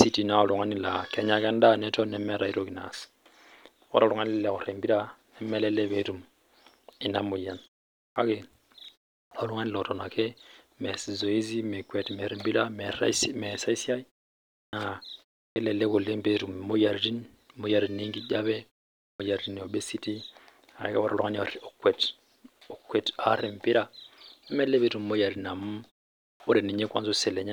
naa oltungani laa kenya ake endaa netoni, nemeeta aitoki naas. Ore oltungani load embira nemelelek peetum ena emoyian kake ,ore oltungani leton ake meas zoezi mekwet impira meas esiai naa kelelek oleng peetum imoyiaritin enkijape, imoyiaritin e obesity akke ore oltungani oar okwet aar' embira nemelelek peetum imoyiaritin amu ore ninye kwansa osesen lenye